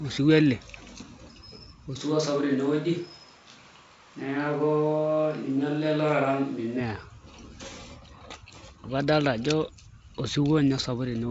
osiwuo ele osiwuo osapuk tenewueji neaku ninye ele otaara mimea amu kadolita ajo osiwuo nye osapuk tenewueji.